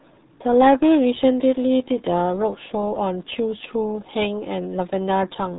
the library did a roadshow on Chew Choo Heng and Lavender Chang